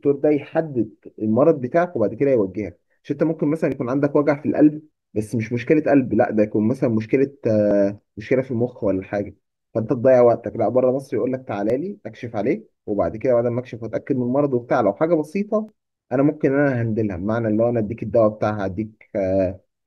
ده يحدد المرض بتاعك وبعد كده يوجهك مش انت ممكن مثلا يكون عندك وجع في القلب بس مش مشكله قلب لا ده يكون مثلا مشكله آه مشكله في المخ ولا حاجه فانت تضيع وقتك لا بره مصر يقول لك تعالى لي اكشف عليك وبعد كده بعد ما اكشف واتاكد من المرض وبتاع لو حاجه بسيطه انا ممكن انا هندلها بمعنى اللي هو انا اديك الدواء بتاعها اديك آه،